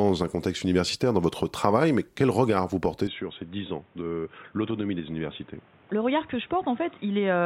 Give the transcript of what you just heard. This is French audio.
dans un contexte universitaire, dans votre travail, mais quel regard vous portez sur ces 10 ans de l'autonomie des universités le regard que je porte, en fait, il est